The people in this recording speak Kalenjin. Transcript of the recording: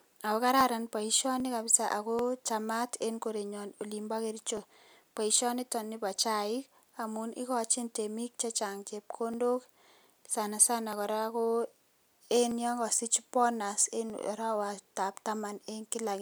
akokararan baishoni kabisa akochamat en kerenyon en olimbo kericho baishoniton Nebo chaik amun ikochin temik chechang chepkondok sanasana koraa ko en yangasich bonus en arawet ab Taman en kila